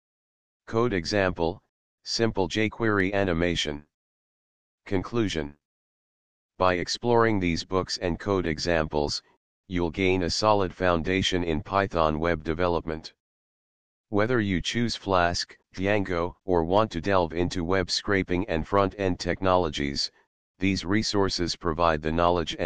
Code example Simple jQuery animation. Conclusion by exploring these books and code examples, you'll gain a solid foundation in Python web development. Whether you choose Flask, Django, or want to delve into web scraping and front-end technologies, these resources provide the knowledge and